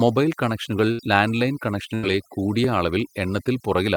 Mobile കണക്ഷനുകൾ landline കണക്ഷനുകളെ കൂടിയ അളവിൽ എണ്ണത്തിൽ പുറകിലാക്കുന്നു.